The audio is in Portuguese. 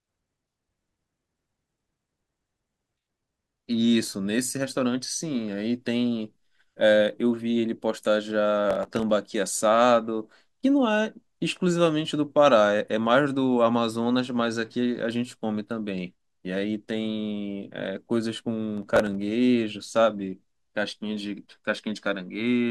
Isso, nesse restaurante sim. Aí tem. é, eu vi ele postar já tambaqui assado, que não é exclusivamente do Pará, é, é mais do Amazonas, mas aqui a gente come também. E aí tem é, coisas com caranguejo, sabe? Casquinha de, casquinha de caranguejo.